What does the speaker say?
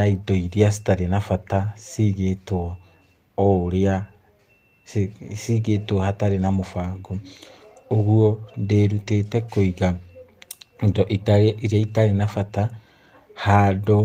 indo iria citarĩ na bata ciigĩtwo oũrĩa, cigĩtwo hatarĩ na mũbango. Ũguo, ndĩrutĩte kũiga indo iria itarĩ na bata handũ